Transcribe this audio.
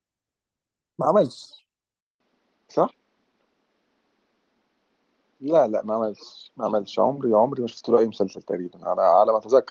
ما عملش صح لا لا ما عملش ما عملش عمري عمري ما شفت له اي مسلسل تقريبا على على ما اتذكر يعني